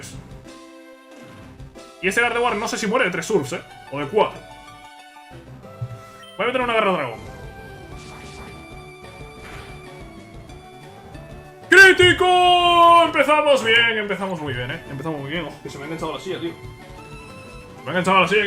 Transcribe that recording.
Y este Gardevoir no sé si muere de 3 surfs, ¿eh? O de 4. Voy a meter una guerra dragón. ¡Crítico! Empezamos bien, empezamos muy bien, eh. Empezamos muy bien. Ojo, que se me ha enganchado la silla, tío. Me ha enganchado la silla